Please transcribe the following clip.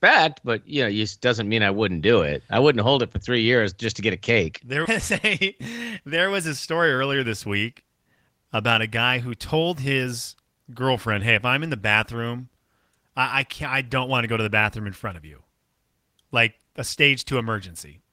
respect, but you know, it doesn't mean I wouldn't do it. I wouldn't hold it for three years just to get a cake. There was a, there was a story earlier this week about a guy who told his girlfriend, "Hey, if I'm in the bathroom, I I, can't, I don't want to go to the bathroom in front of you," like a stage two emergency.